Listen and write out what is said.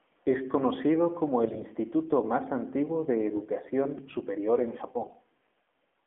Es conocido como el instituto más antiguo de educación superior en Japón.